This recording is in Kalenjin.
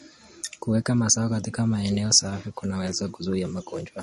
Kuweka mazao katika maeneo safi kunaweza kuzuia magonjwa.